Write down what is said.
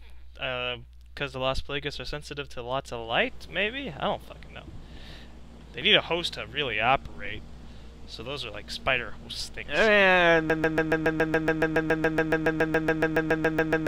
Because uh, the Las Plagas are sensitive to lots of light, maybe? I don't fucking know. They need a host to really operate. So those are like spider host things. And